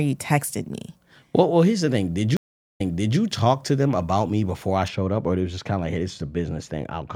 you texted me. Well, well, here's the thing. Did you talk to them about me before I showed up, or it was just kind of like, hey, this is a business thing. I'll come